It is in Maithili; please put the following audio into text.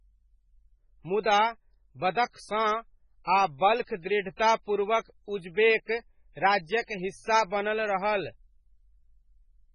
मुदा, बदख्शाँ आ बल्ख दृढ़तापूर्वक उजबेक राज्यक हिस्सा बनल रहल।